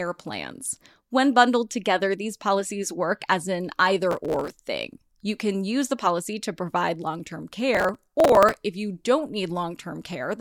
plans. When bundled together, these policies work as an either or thing. You can use the policy to provide long term care, or if you don't need long term care, the